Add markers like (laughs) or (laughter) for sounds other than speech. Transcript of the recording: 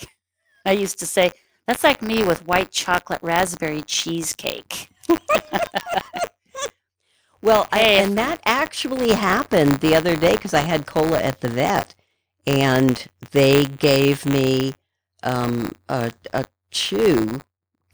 I used to say that's like me with white chocolate raspberry cheesecake. (laughs) (laughs) Well, I, and that actually happened the other day because I had cola at the vet, and they gave me um, a, a chew